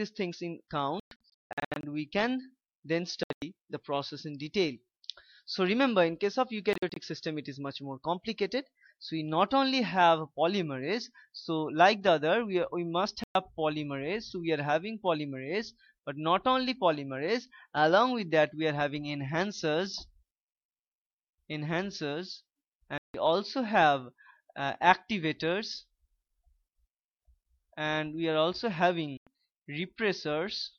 these things in count and we can then study the process in detail. So remember in case of eukaryotic system it is much more complicated so we not only have polymerase, so like the other, we, are, we must have polymerase. So we are having polymerase, but not only polymerase, along with that we are having enhancers, enhancers, and also have uh, activators, and we are also having repressors,